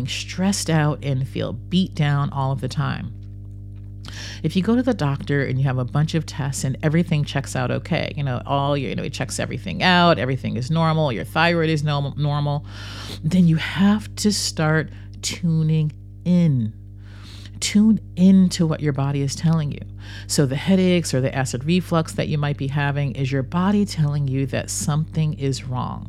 stressed out and feel beat down all of the time. If you go to the doctor and you have a bunch of tests and everything checks out okay, you know, all your, you know, it checks everything out, everything is normal, your thyroid is normal, normal, then you have to start tuning in. Tune into what your body is telling you. So, the headaches or the acid reflux that you might be having is your body telling you that something is wrong.